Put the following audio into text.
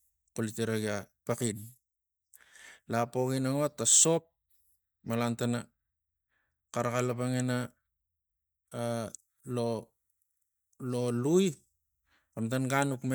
xulitira gia paxik. Lapovok ina ngot ta sop malan tanaxara xalapangina a- a lo- lo lui xematan gan nuk me